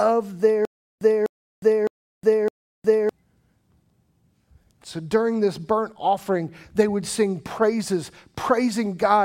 of their So during this burnt offering, they would sing praises, praising God,